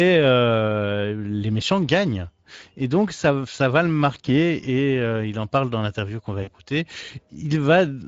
euh, les méchants gagnent. Et donc ça, ça va le marquer et euh, il en parle dans l'interview qu'on va écouter. Il va à